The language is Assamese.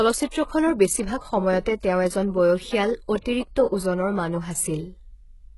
চলচ্চিত্ৰখনৰ বেছিভাগ সময়তে তেওঁ এজন বয়সীয়াল, অতিৰিক্ত ওজনৰ মানুহ আছিল।